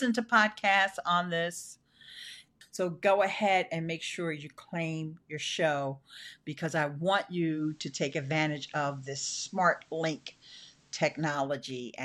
to podcasts on this. So go ahead and make sure you claim your show because I want you to take advantage of this smart link technology.